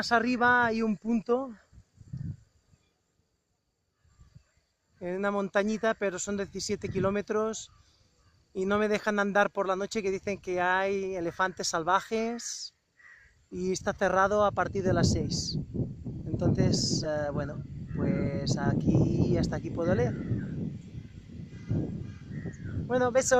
más arriba, hay un punto. En una montañita, pero son 17 kilómetros. Y no me dejan andar por la noche, que dicen que hay elefantes salvajes. Y está cerrado a partir de las 6. Entonces, eh, bueno, pues aquí hasta aquí puedo leer. Bueno,